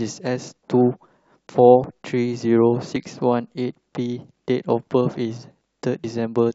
is S two four three zero six one eight P and date of birth is third December